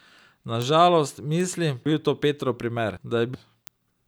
Na žalost, mislim, da je bil to Petrov primer.